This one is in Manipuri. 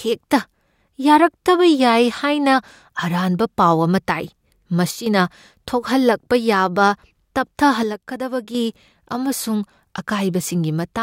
ꯍꯦꯛꯇ ꯌꯥꯔꯛꯇꯕ ꯌꯥꯏ ꯍꯥꯏꯅ ꯑꯔꯥꯟꯕ ꯄꯥꯎ ꯑꯃ ꯇꯥꯏ ꯫ ꯃꯁꯤꯅ ꯊꯣꯛꯍꯜꯂꯛꯄ ꯌꯥꯕ ꯇꯞꯊꯍꯜꯂꯛꯀꯗꯕꯒꯤ ꯑꯃꯁꯨꯡ ꯑꯀꯥꯏꯕꯁꯤꯡꯒꯤ